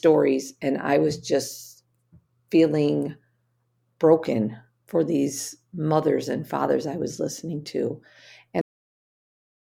stories and I was just feeling broken for these mothers and fathers I was listening to. And